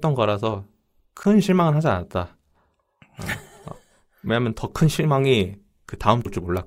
거라서 큰 실망은 하지 않았다. 어. 왜냐하면 더 큰 실망이 그 다음 올 줄